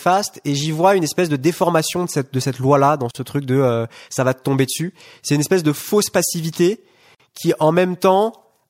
néfastes. Et j'y vois une espèce de déformation de cette de cette loi-là dans ce truc de ça va te tomber dessus. C'est une espèce de fausse passivité qui en même temps